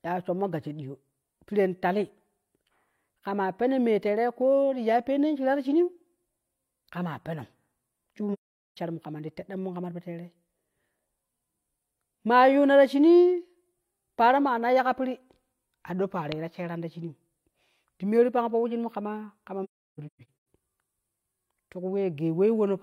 ya shonmo gasho diyo pere tal, kamai peno me tere ko ti ya. Pena shere ta shine kamai pend sebamu shar mu kama ti teɗon mu kama ti tai, ma yuna ta shene ma wannan ɗon we ta tea a ni paroo ye ka pere dige meru pa fo wejen mu kama ti ku we gei weeye wono